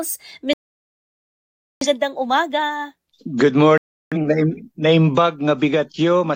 Magandang umaga! Good morning. Naimbag nga bigatyo,